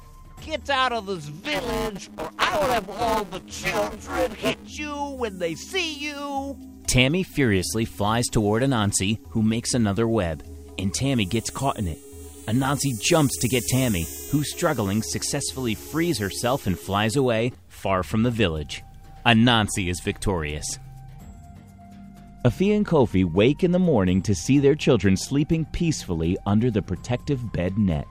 Get out of this village, or I will have all the children hit you when they see you. Tammy furiously flies toward Anansi, who makes another web, and Tammy gets caught in it. Anansi jumps to get Tammy, who, struggling, successfully frees herself and flies away, far from the village. Anansi is victorious. Afi and Kofi wake in the morning to see their children sleeping peacefully under the protective bed net.